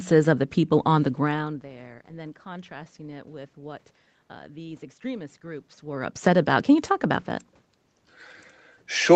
of the people on the ground there, and then contrasting it with what uh, these extremist groups were upset about. Can you talk about that?